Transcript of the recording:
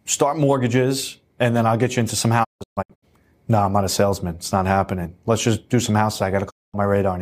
start mortgages and then I'll get you into some houses. I'm like, no, I'm not a salesman. It's not happening. Let's just do some houses. I got a my radar. And